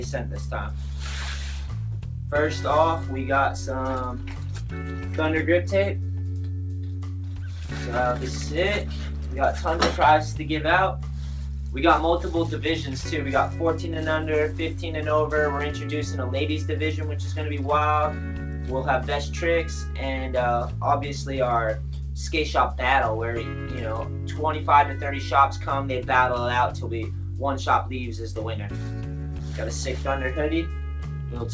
sent this time. First off, we got some Thunder grip tape. So, that'll be sick. We got tons of prizes to give out. We got multiple divisions too. We got 14 and under, 15 and over. We're introducing a ladies division, which is going to be wild. We'll have best tricks and uh, obviously our skate shop battle where you know 25 to 30 shops come they battle it out till we one shop leaves is the winner got a sick thunder hoodie little